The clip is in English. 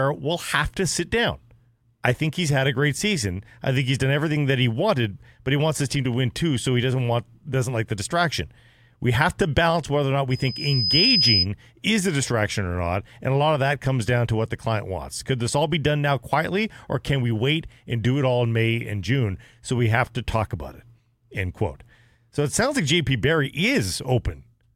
we'll have to sit down. I think he's had a great season. I think he's done everything that he wanted, but he wants his team to win too, so he doesn't want doesn't like the distraction. We have to balance whether or not we think engaging is a distraction or not, and a lot of that comes down to what the client wants. Could this all be done now quietly, or can we wait and do it all in May and June? So we have to talk about it. End quote. So it sounds like JP Barry is open